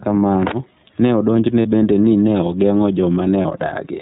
kamano, ne odonjne bende ni ne ogeng’o joma ne odagi.